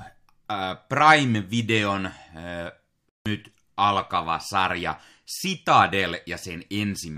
äh, Prime-videon äh, nyt alkava sarja Citadel ja sen